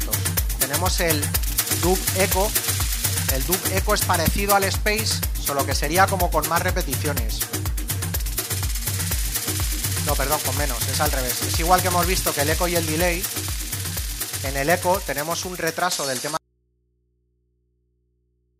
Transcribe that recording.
Tenemos el Dub Echo. El Dub Echo es parecido al Space, solo que sería como con más repeticiones. No, perdón, con menos, es al revés. Es igual que hemos visto que el eco y el delay. En el eco tenemos un retraso del tema